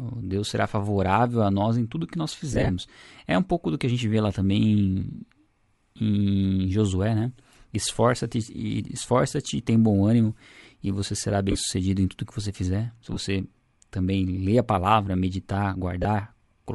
Deus será favorável a nós em tudo que nós fizermos. É um pouco do que a gente vê lá também em, em Josué, né? Esforça-te, esforça-te, tem bom ânimo e você será bem sucedido em tudo que você fizer. Se você também ler a palavra, meditar, guardar,